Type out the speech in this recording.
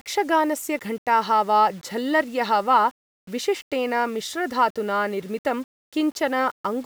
यक्षगानस्य घण्टाः वा झल्लर्यः वा, विशिष्टेन मिश्रधातुना निर्मितम् किञ्चन